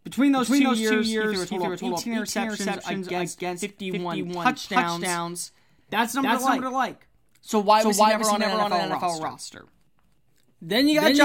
Between those two years, he threw a total of 18 interceptions against 51 touchdowns. That's number to like. So why was he never on an NFL roster? Then you